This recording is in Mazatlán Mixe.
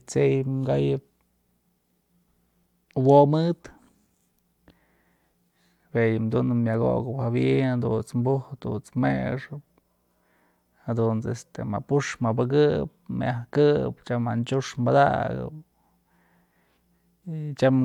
t'sey kayëp wo'o mëd jue yëm dunëp myak okëp jawi'in jadunt's bujëp dunt's mexëp jadut's este mapux mabëkëp myaj këbë manchux padakëp tyam